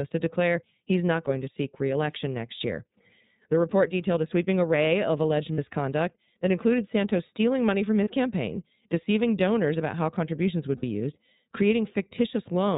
to declare he's not going to seek reelection next year. The report detailed a sweeping array of alleged misconduct that included Santos stealing money from his campaign, deceiving donors about how contributions would be used, creating fictitious loans,